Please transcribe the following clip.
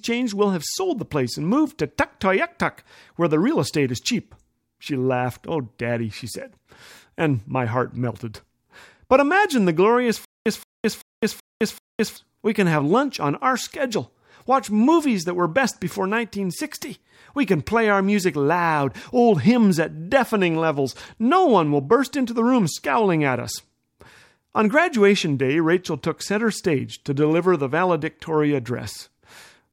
changed, we'll have sold the place and moved to Tuktoyaktuk, where the real estate is cheap. She laughed. Oh, Daddy, she said. And my heart melted. But imagine the glorious We can have lunch on our schedule watch movies that were best before 1960. We can play our music loud, old hymns at deafening levels. No one will burst into the room scowling at us. On graduation day, Rachel took center stage to deliver the valedictory address.